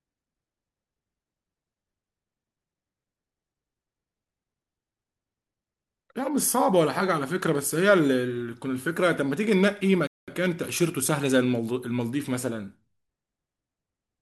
لا مش صعبة ولا حاجة على فكرة بس هي ال- ال- تكون الفكرة طب ما تيجي ننقي مكان تأشيرته سهلة زي المالد- المالديف مثلا